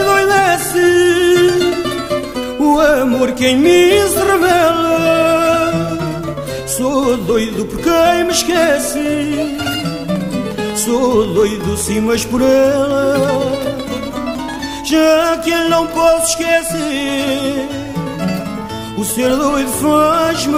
endoidece O amor que em mim se revela Sou doido por quem me esquece Sou doido sim, mas por ela Já que eu não posso esquecer O ser doido faz-me